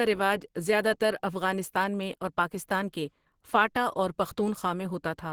رواج زیادہ تر افغانستان میں اور پاکستان کے فاٹا اور پختونخوا میں ہوتا تھا ۔